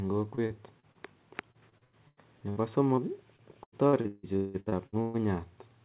kokwet, nebo somok kotoreti chobetab ng'ung'unyat